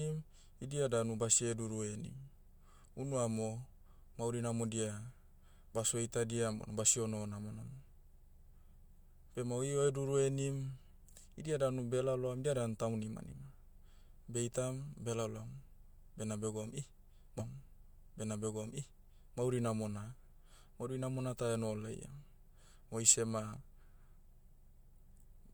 idia danu basie duru henim. Unu amo, mauri namodia, baso itadiam bona basio noho namonamom. Bema oi oheduru henim, idia danu belaloam idia dan taunimanima. Beitam, belaloam, bena be gwaum ih, mauri namona. Mauri namona ta enoho laiam. Moise ma,